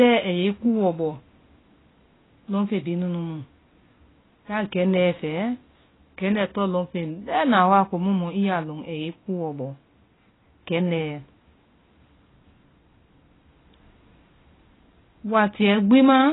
bɛɛ ayɛi kuuɔ bɔ, lɔn fɛŋ bihi nunu mu, ya gɛndɛiyɛ fɛɛ, gɛndɛi tɔn lɔnfen bɛɛna wa, komu mɔ i yaa lɔ kemu ayɛi kuuɔ bɔ. gɛndɛiyɛ watiyɛ gbi maa,